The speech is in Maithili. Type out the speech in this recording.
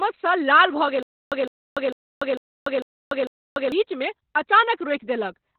तामसँ लाल भऽ गेलहुँ बीच मे अचानक रोकि देलक